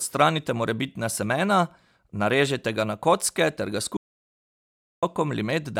odstranite morebitna semena, narežite ga na kocke ter ga skupaj sokom limet